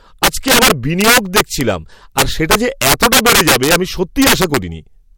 আজকে আমার বিনিয়োগ দেখছিলাম, আর সেটা যে এতটা বেড়ে যাবে আমি সত্যিই আশা করিনি।